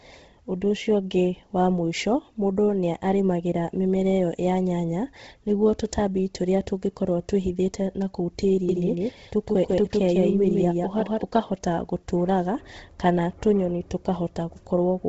Ũndũ ũcio ngi wa mũico, mũndũ nĩ arĩmagĩra mĩnera ĩyo ya nyanya nĩguo tũtambi tũrĩa tũngĩkorwo twĩhithĩte nakũu tĩĩrini tũkeyumĩria ũkahota gũtũũraga kana tũnyoni tũkahota gũkorwo